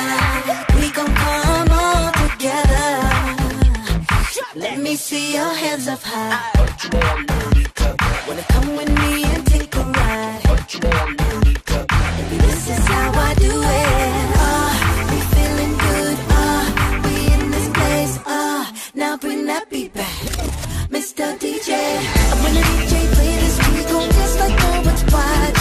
see your hands up high. Wanna come with me and take a ride? Baby, this is how I do it. Ah, oh, we feeling good. Ah, oh, we in this place. Ah, oh, now bring that beat back.